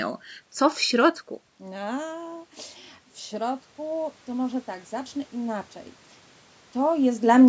Co w środku? A, w środku to może tak, zacznę inaczej. To jest dla